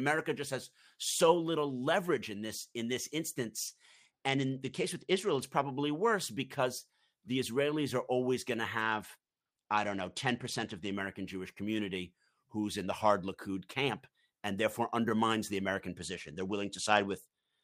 America just has so little leverage in this in this instance and in the case with Israel, it's probably worse because the Israelis are always going to have, I don't know, 10% of the American Jewish community who's in the hard Likud camp and therefore undermines the American position. They're willing to side with